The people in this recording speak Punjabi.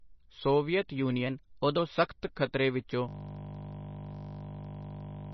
ਸੋਵੀਅਤ ਯੁਨੀਅਨ ਓਦੋਂ ਸਖਤ ਖਤਰੇ ਵਿਚੋਂ